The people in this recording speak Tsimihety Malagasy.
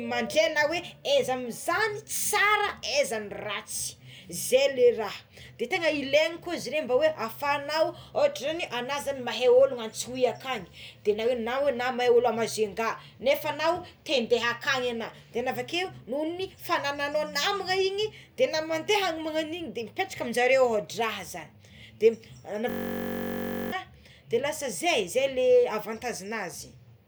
mandray na oé aiza amign'izany ny tsara aiza ny ratsy zay le raha de tegna ilaina koa zareo mba afahanao otry zagny eo agnao zagny mahay olo Antsohihy oe akany na oe mahay olo Majunga nefa agnao te ndeha akany agnao de navakeo ny fananao namany igny de na mandeha agny namanao igny de mipetraka zareo otrazy zagny de lasa zay le avantazinazy.